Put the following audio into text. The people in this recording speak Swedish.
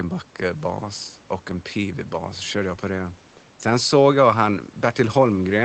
Rickenbacker-bas och en PV-bas och körde jag på det. Sen såg jag han, Bertil Holmgren,